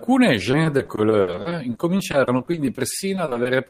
Alcune "gens de couleur" incominciarono quindi persino ad avere